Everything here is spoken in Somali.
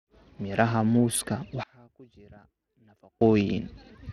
Miraha muuska waxaa ku jira nafaqooyin.